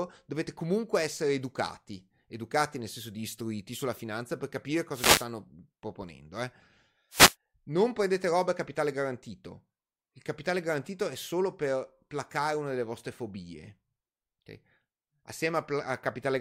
dovete comunque essere educati, educati nel senso di istruiti sulla finanza per capire cosa vi stanno proponendo. Eh. Non prendete roba a capitale garantito il capitale garantito è solo per placare una delle vostre fobie. Okay? Assieme a, pl- a, capitale